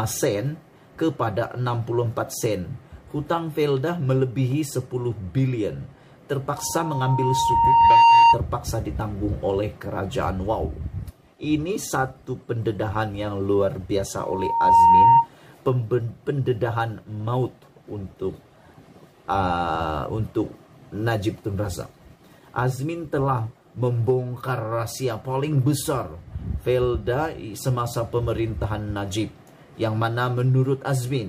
sen kepada 64 sen. Hutang Felda melebihi 10 bilion. Terpaksa mengambil sukuk dan ini terpaksa ditanggung oleh kerajaan Wow. Ini satu pendedahan yang luar biasa oleh Azmin. Pendedahan maut untuk uh, untuk Najib Tun Razak. Azmin telah membongkar rahasia paling besar Felda semasa pemerintahan Najib yang mana menurut Azwin